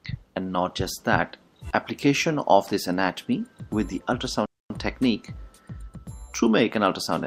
And not just that, application of this anatomy with the ultrasound technique to make an ultrasound